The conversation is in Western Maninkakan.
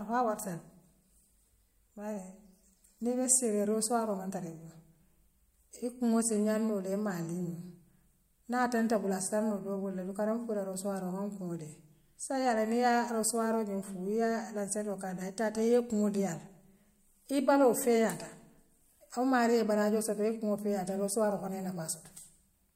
Anafaa wartale baree niŋ ibe seeree rossuaro man tara ibulu ikuŋoo see ňaami woo dee maa jee noola naa ate nte bula saŋ woo dool bulale dukare mfu ila rauaroo ŋaŋ kuŋoo lii saňi ala niŋ yaa rassuaroo jaŋ fuu yaa lamseetoo ke a daa ikaa tee yee kuŋoo lii ala ibaloo feeyaata a maariwo ye baraajawo soto yee kuŋoo feeyaata rassuaroo fanaŋ yee nafaa soto.